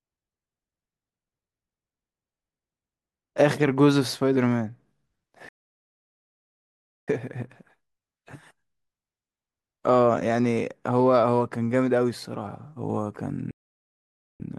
اخر جزء في سبايدر مان اه يعني هو هو كان جامد قوي الصراحة هو كان